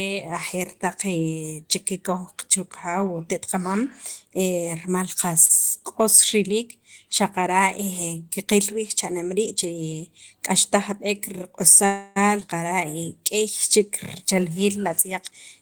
ajeer taq chi kikoj chu qajaw o qate't qamam rimal qas q'os riliik, xaqara' qaqil riij cha'nem rii' k'axtaj jab'ek riq'osaal xaqara' k'ey chek riliik li atz'yaq